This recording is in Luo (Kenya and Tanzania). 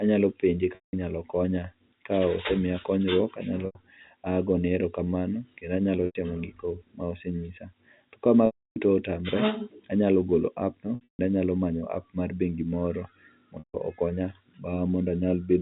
anyalo penje kaka inyal konya kosemiya konyruok, anyalo gone erokamano kendo anyalo temo gigo mosenyisa tokamago duto otamore to anyalo golo app no kendo anyalo manyo app mar bengi moro mondo okonya mondo anyalo bedo